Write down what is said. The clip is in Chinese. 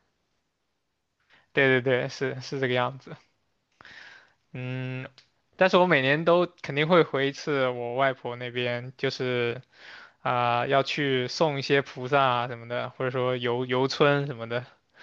对对对，是是这个样子。嗯，但是我每年都肯定会回一次我外婆那边，就是啊、要去送一些菩萨啊什么的，或者说游游村什么的，